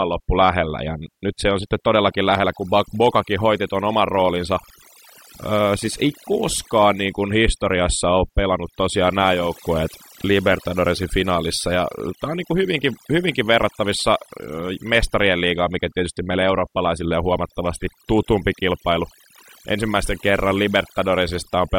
maailmanloppu lähellä, ja nyt se on sitten todellakin lähellä, kun Bokakin hoiti tuon oman roolinsa. Öö, siis ei koskaan niin kuin historiassa ole pelannut tosiaan nämä joukkueet Libertadoresin finaalissa, ja tämä on niin kuin hyvinkin, hyvinkin verrattavissa mestarien liigaan, mikä tietysti meille eurooppalaisille on huomattavasti tutumpi kilpailu. Ensimmäisten kerran Libertadoresista on